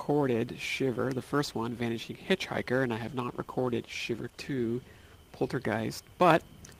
recorded Shiver, the first one, Vanishing Hitchhiker, and I have not recorded Shiver 2, Poltergeist. But,